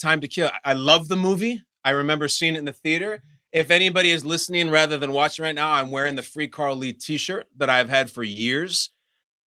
time to kill. I love the movie. I remember seeing it in the theater. If anybody is listening rather than watching right now, I'm wearing the Free Carl Lee t shirt that I've had for years.